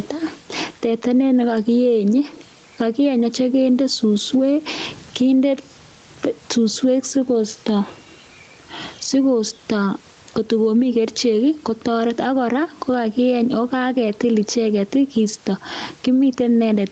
Teta ne kogiyenye, kogiyenye oginde suswek, kinde suswek sigosto kotokomikerichek ii, kotoret ak kora kogakiyeny ago kagetil icheget ii kisto kimiten inendet